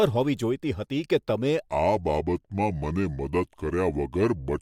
હોવી જોઈતી હતી કે તમે આ બાબતમાં મને મદદ કર્યા વગર